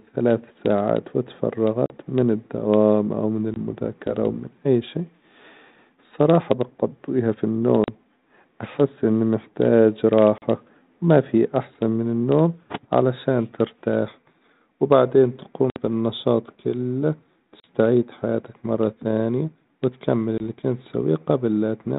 ثلاث ساعات وتفرغت من الدوام أو من المذاكرة أو من أي شي، الصراحة بقظيها في النوم، أحس إني محتاج راحة وما في أحسن من النوم علشان ترتاح، وبعدين تقوم بالنشاط كله تستعيد حياتك مرة ثانية، وتكمل إللي كنت تسوي قبل لاتنام